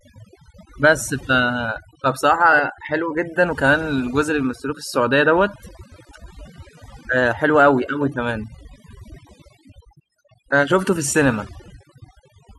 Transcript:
بس ف... فبصراحه حلو جدا وكمان الجزء اللي بيمثلوه في السعوديه دوت آه حلو قوي قوي كمان آه شفته في السينما